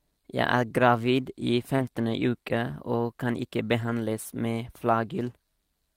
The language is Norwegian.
Jeg er gravid i 15. uke og kan ikke behandles med flagyl.